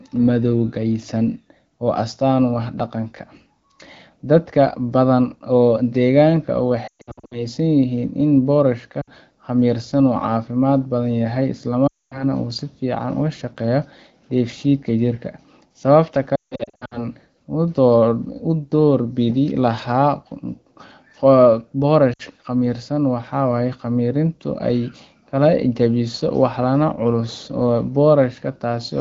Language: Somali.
madowgaysan oo astaan u ah dhaqanka. Dad badan oo deegaanka ah waxay rumeysan yihiin in boorashka khamirsan uu caafimaad badan yahay, islamarkaana uu si fiican uga shaqeeyo dheefshiidka jirka. Sababta kale ee aan u doorbidi lahaa boorash khamirsan waxay tahay in khamirintu ay kala jabiso walxaha culus ee boorashka, taasoo